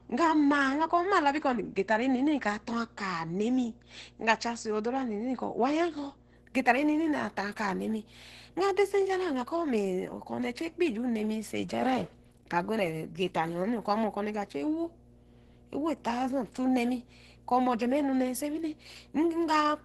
nga mah we ga labi kɔ egita nee ne ga'tor-aka neme we ga chaa sie odo-ra wa ya kɔ egita neme ator-aka neme nga dasii ɛjara kɔ me okurae ju ekpii ju remi so jara ɛl ga gwa ri geta-oh ka mo o'kɔhe a achu awuu thousand kɔ mo jama ɛnu he scwini we ga